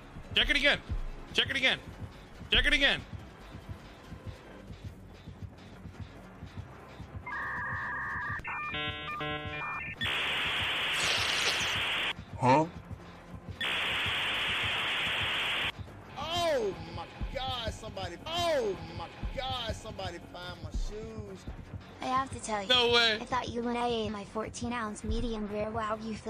Check it again. Check it again. Check it again. Huh? Somebody find my shoes. I have to tell you. No way. I thought you and I ate my 14 ounce medium rare Wagyu fillet